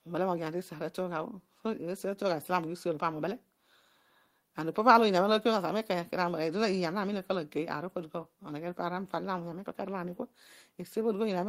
ubele moghi tesi ituugha bho. esi ituugh bho esiõlõ ani ughi usi õolo pami ubele. and opo aar olo oniin ami and adeaakiom gha zami mikenya. siibha aami namiin akol ii aar obho aneghedio paar obho ami uvadio la awuny ami keru kerol aaki kua. esi bho oniin